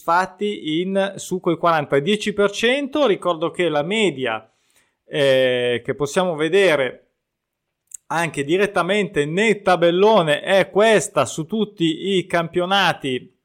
soddisfatti in, su quei 40, 10%. Ricordo che la media eh, che possiamo vedere anche direttamente nel tabellone è questa su tutti i campionati